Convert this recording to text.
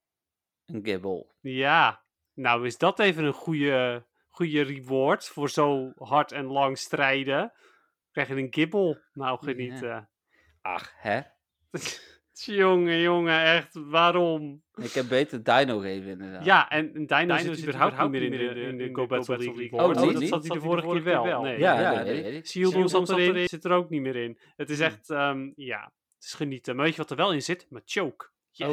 Een gibbel. Ja, nou is dat even een goede, goede reward voor zo hard en lang strijden. Krijg je een gibbel? Nou, genieten. Ach, hè? Jongen, jongen, echt, waarom? Ik heb beter Dino geven, inderdaad. Ja, en, en Dino zit überhaupt niet meer in de, in de Go Battle League Rewards. Oh, niet? Dat zat hij de vorige keer wel, nee. Ja, dat weet ik. Shieldon zat erin, zit er ook niet meer in. Het is hm. echt, ehm, ja, het is genieten. Maar weet je wat er wel in zit? Maar choke. Yes.